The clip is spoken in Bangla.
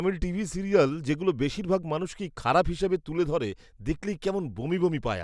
তামিল টিভি সিরিয়াল যেগুলো বেশিরভাগ মানুষকেই খারাপ হিসাবে তুলে ধরে, দেখলেই কেমন বমি বমি পায়